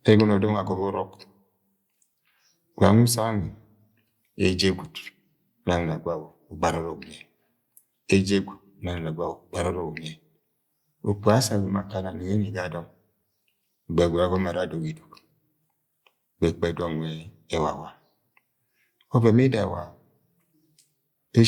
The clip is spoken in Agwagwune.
ẹgọnọ dọng agọbe ọnọk, gwang wu se anwẹ eje gwud nang na gwe awọ ugbara ọrọk unyẹ okpuga yẹ asa agọmọ akana nonẹgẹ ni g dọng ẹgbẹgẹ guuid agọmọ ara adog idog ga ẹkpẹ dọng nwe ewa wa, ọven mbi da wa-a-eshishi